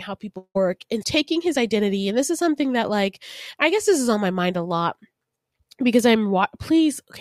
how people work and taking his identity and this is something that like i guess this is on my mind a lot because i'm wa- please okay